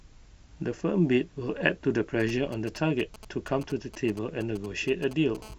the firm bid will add to the pressure on the target to come to the table and negotiate A deal